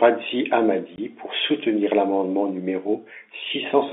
Razzy Hammadi, pour soutenir l’amendement numéro six cent